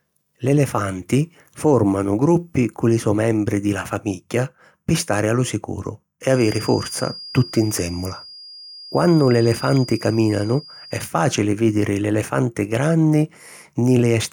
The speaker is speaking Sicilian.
L'elefanti fòrmanu gruppi cu li so' membri di la famigghia pi stari a lu sicuru e aviri forza tutti nsèmmula. Quannu l'elefanti camìnanu, è fàcili vìdiri l'elefanti granni nni li